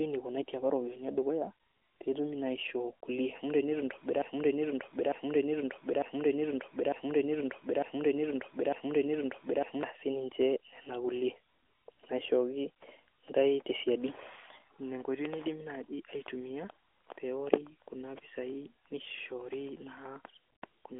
enikunatie apa iropiyani edukuya, peetumi naa aisho kulie, amu tenitou intobiraa sininche niana kulie naishooki intae tesiadi. Inia enkoitoi naidimi naaji aitumia, peewori kuna pisai nishoori naa